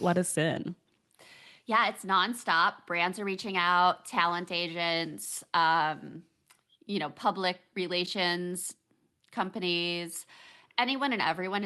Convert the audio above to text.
let us in. Yeah, it's nonstop. Brands are reaching out, talent agents, um, you know, public relations companies, anyone and everyone